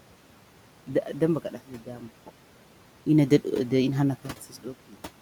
da mbakaɗata dadambuŋ ina da-da inahanaka aŋ səsɗokini